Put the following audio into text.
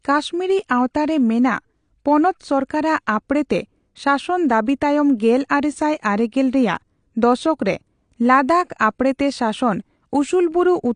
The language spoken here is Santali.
ᱠᱟᱹᱥᱢᱤᱨᱤᱼᱟᱣᱛᱟ ᱨᱮ ᱢᱮᱱᱟᱜ ᱯᱚᱱᱚᱛ ᱥᱚᱨᱠᱟᱨᱟᱜ ᱟᱯᱲᱮᱛᱮ ᱥᱟᱥᱚᱱ ᱫᱟᱹᱵᱤ ᱛᱟᱭᱚᱢ, ᱜᱮᱞᱟᱨᱮᱥᱟᱭ ᱟᱨᱮᱜᱮᱞ ᱨᱮᱭᱟᱜ ᱫᱚᱥᱚᱠ ᱨᱮ ᱞᱟᱫᱟᱠᱷ ᱟᱯᱲᱮᱛᱮ ᱥᱟᱥᱚᱱ ᱩᱥᱩᱞᱵᱩᱨᱩ